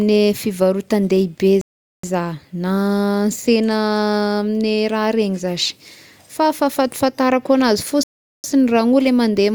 amin'ny fivarotan-dehibe zah, na sena amign'ny raha regny zashy, fa fahafatafatarako agnazy fosiny raha gny olo mandehy